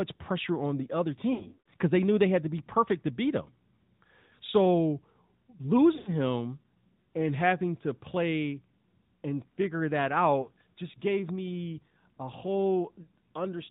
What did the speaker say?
much pressure on the other team because they knew they had to be perfect to beat him. So losing him and having to play and figure that out just gave me a whole